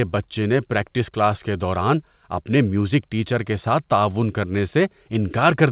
بچے نے practice class کے دوران اپنے میوزک ٹیچر کے ساتھ تعاون کرنے سے انکار کر